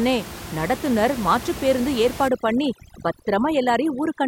உடனே நடத்துநர் மாற்றுப் பேருந்து ஏற்பாடு பண்ணி பத்திரமா எல்லாத்தையும் ஊருக்கு